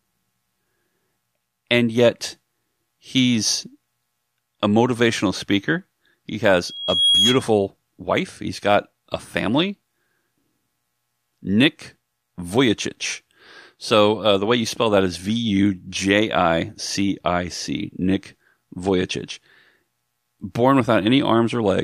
And yet he's a motivational speaker. He has a beautiful wife. He's got a family. Nick Vujicic. So uh, the way you spell that is V U J I C I C, Nick Vujicic born without any arms or